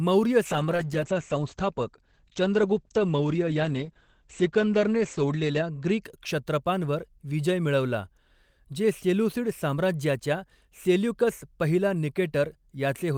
मौर्य साम्राज्याचा संस्थापक चंद्रगुप्त मौर्य याने सिकंदरने सोडलेल्या ग्रीक क्षत्रपांवर विजय मिळवला, जे सेलुसिड साम्राज्याच्या सेल्युकस पहिला निकेटर याचे